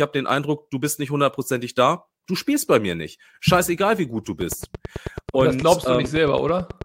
habe den Eindruck, du bist nicht hundertprozentig da, du spielst bei mir nicht. Scheißegal, wie gut du bist. Und, das glaubst du ähm, nicht selber, oder?